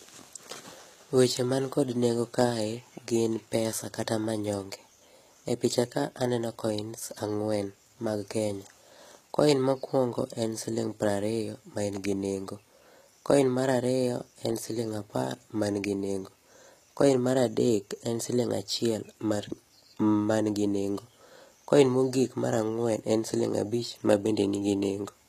Weche man kod nengo kae gin pesa kata manyonge. E picha ka aneno coins ang'wen mag Kenya. Coin mokuongo en siling piero ariyo maen gi nengo. Coin mar ariyo, en siling apar man gi nengo. Coin ® mar adek en siling achiel mar ma nigi nengo. Coin mogik mar ang'wen en siling abich mabende nigi nengo.